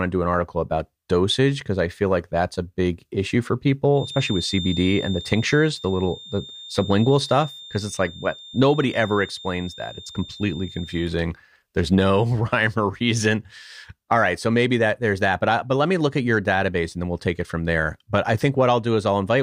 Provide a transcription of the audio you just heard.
to do an article about dosage because I feel like that's a big issue for people, especially with CBD and the tinctures, the little the sublingual stuff. Because it's like what nobody ever explains that. It's completely confusing. There's no rhyme or reason. All right, so maybe that there's that, but I, but let me look at your database and then we'll take it from there. But I think what I'll do is I'll invite